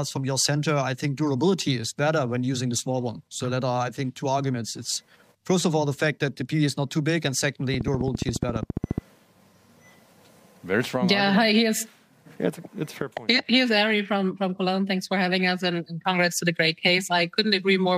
from your center, I think durability is better when using the small one. So that are, I think, two arguments. It's first of all the fact that the PV is not too big, and secondly, durability is better. Very strong. Yeah, argument. I guess yeah, it's a, it's a fair point. Here's Ari from, from Cologne. Thanks for having us and, and congrats to the great case. I couldn't agree more